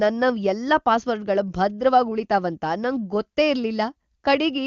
ನನ್ನವ್ ಎಲ್ಲಾ ಪಾಸ್ವರ್ಡ್ಗಳ‌ ಭದ್ರವಾಗ್ ಉಳಿತಾವಂತ ನಂಗ್ ಗೊತ್ತೇ ಇರ್ಲಿಲ್ಲಾ, ಕಡಿಗಿ